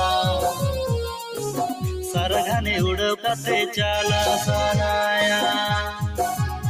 से चला सनाया